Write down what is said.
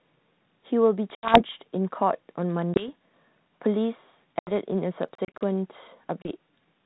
he will be charged in court on Monday Police added in A subsequent update